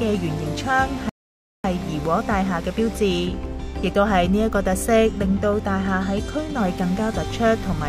嘅圓形窗係怡和大廈嘅標誌，亦都係呢一個特色，令到大廈喺區內更加突出同埋